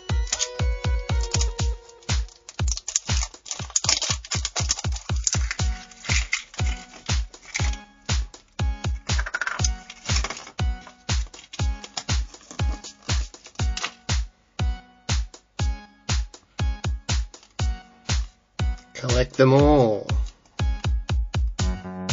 them all.